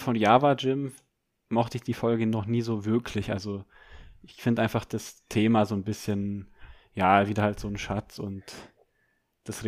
von Java Jim, mochte ich die Folge noch nie so wirklich. Also, ich finde einfach das Thema so ein bisschen, ja, wieder halt so ein Schatz und das